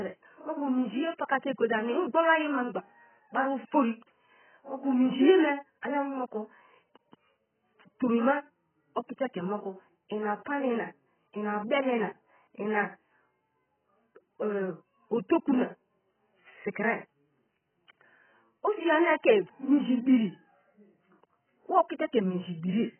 moku minji ye pakate gote ani igboli ayi mengba bari ofori, moku minji ye me ane moku tomi ma okite ke moku ina pani na, ina bele na, ina otoku na sikirie osiye ane ke minji biri, wa okite ke minji birie